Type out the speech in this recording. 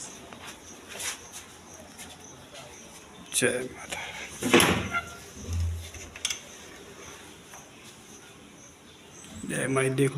जय माता जय माई देखो